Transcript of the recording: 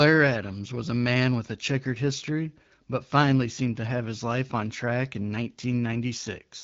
Blair Adams was a man with a checkered history, but finally seemed to have his life on track in 1996.